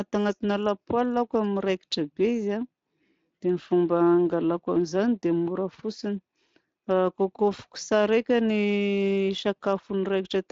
tanatina la poêle aho ka miraikitra be izy dia ny fomba hanalako an'izany dia mora fotsiny kôkôfiko tsara eky ny sakafo niraikitra